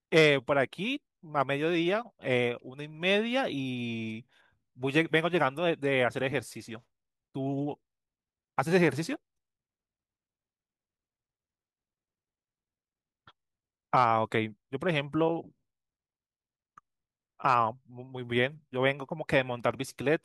Eh, por aquí a mediodía, eh, una y media y voy lleg- vengo llegando de, de hacer ejercicio. ¿Tú haces ejercicio? Ah, ok. Yo, por ejemplo, ah, mu- muy bien. Yo vengo como que de montar bicicleta,